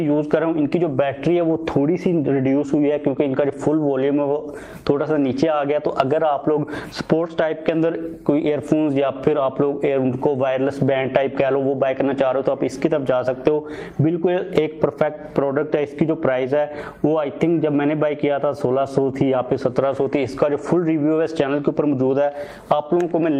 use कर रहा हूँ इनकी जो बैटरी है वो थोड़ी सी रिड्यूस हुई है क्योंकि इनका जो फुल वॉल्यूम है वो थोड़ा सा नीचे आ गया तो अगर आप लोग स्पोर्ट्स टाइप के अंदर कोई एयरफोन्स या फिर आप लोग उनको वायरलेस बैंड टाइप कह लो वो बाय करना चाह रहे हो तो आप इसकी तरफ जा सकते हो बिल्कुल एक परफेक्ट प्रोडक्ट है इसकी जो प्राइस है वो आई थिंक जब मैंने बाई किया था 1600 थी फिर सत्रह 1700 थी इसका जो फुल रिव्यू है इस चैनल के ऊपर मौजूद है आप लोगों को मैं